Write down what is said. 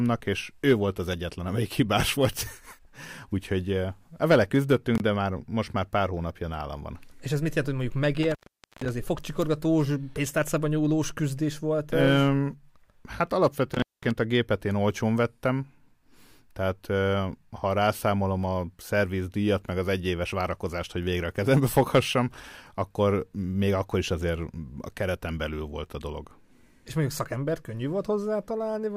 és ő volt az egyetlen, amelyik hibás volt. Úgyhogy eh, vele küzdöttünk, de már most már pár hónapja nálam van. És ez mit jelent, hogy mondjuk megérte, azért fogcsikorgatós, pénztárcába nyúlós küzdés volt ez? Öm, hát alapvetően a gépet én olcsón vettem, tehát eh, ha rászámolom a szervizdíjat, meg az egyéves várakozást, hogy végre a kezembe foghassam, akkor még akkor is azért a kereten belül volt a dolog. És mondjuk szakember könnyű volt hozzá találni, vagy